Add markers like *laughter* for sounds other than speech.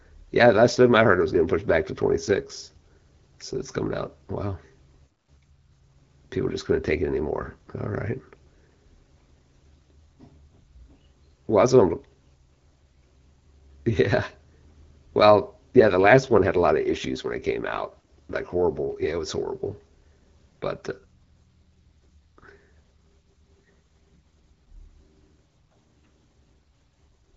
yeah, last time I heard it was getting pushed back to 26, so it's coming out. Wow, people just couldn't take it anymore. All right. Well, that's what I'm, *laughs* yeah. Well, yeah, the last one had a lot of issues when it came out, like horrible. Yeah, it was horrible. But uh,